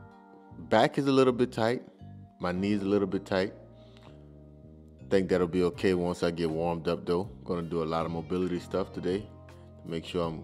Back is a little bit tight. My knees a little bit tight think that'll be okay once I get warmed up though. Gonna do a lot of mobility stuff today to make sure I'm